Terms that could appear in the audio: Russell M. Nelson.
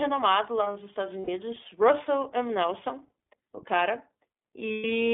renomado lá nos Estados Unidos, Russell M. Nelson, o cara. E